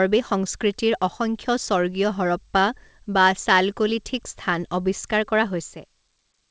জৰ্ৱে সংস্কৃতিৰ অসংখ্য স্বৰ্গীয় হৰপ্পা বা চালকোলিথিক স্থান আৱিষ্কাৰ কৰা হৈছে।